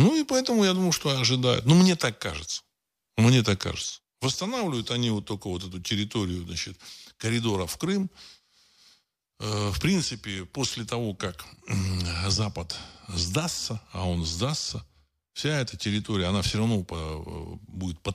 Ну и поэтому я думаю, что ожидают. Ну, мне так кажется. Мне так кажется. Восстанавливают они вот только вот эту территорию, значит, коридора в Крым. Э, в принципе, после того, как Запад сдастся, а он сдастся, вся эта территория, она все равно э, будет под